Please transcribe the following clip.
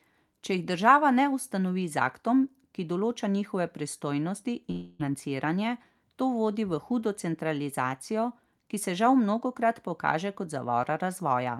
Če jih država ne ustanovi z aktom, ki določa njihove pristojnosti financiranje, to vodi v hudo centralizacijo, ki se žal mnogokrat pokaže kot zavora razvoja.